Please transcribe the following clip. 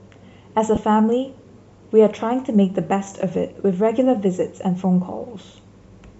as a family we are trying to make the best of it with regular visits and phone calls